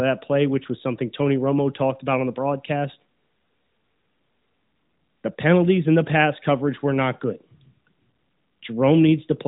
that play, which was something Tony Romo talked about on the broadcast. The penalties and the pass coverage were not good. Jerome needs to play